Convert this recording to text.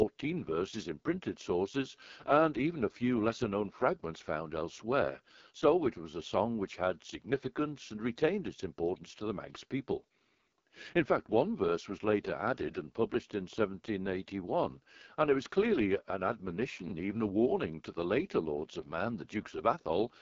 14 verses in printed sources and even a few lesser known fragments found elsewhere, so it was a song which had significance and retained its importance to the Manx people. In fact, one verse was later added and published in 1781, and it was clearly an admonition, even a warning to the later lords of Man, the Dukes of Atholl,